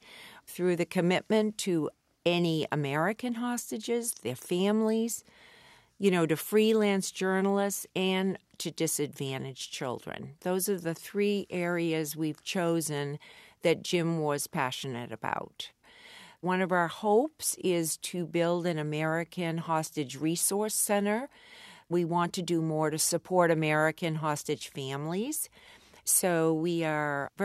through the commitment to any American hostages, their families, you know, to freelance journalists, and to disadvantaged children. Those are the three areas we've chosen that Jim was passionate about. One of our hopes is to build an American Hostage Resource Center. We want to do more to support American hostage families. So we are